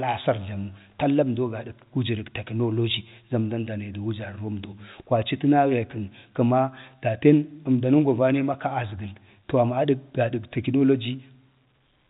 ləsar jlamu, talla əmdoo gadak wujərək tekənoloji za əmdan da nee du wujarromdoo, kwaci təna yaykən kəma datən əmdanaəngwa vanee maka azgəl to adəg gadak tekandoji